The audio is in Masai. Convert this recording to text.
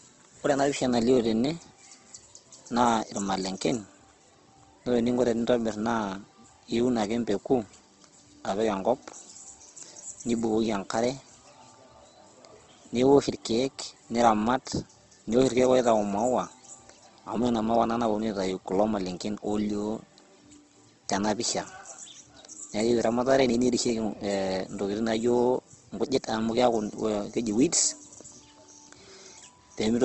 Ore enapisha nalio tene, naa ilmalenken, ore eninko tenintobir naa iun ake empeku apik enkop, nibukoki enkare, niwosh irkeek niramat nipik irkeek oitau imaua, amu ina maua naa naponu aitayu kulo malenken olio tenapisha. Nekiu eramatare neu nerisheki intokiting naijo inkujit amu keeku keji weeds, pemitoki